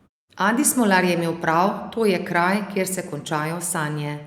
Adi Smolar je imel prav, to je kraj, kjer se končajo sanje.